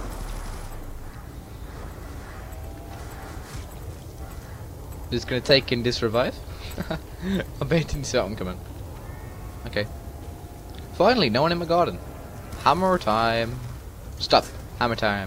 Just gonna take in this revive? I am didn't see coming. Okay. Finally, no one in my garden. Hammer time. Stop. Hammer time.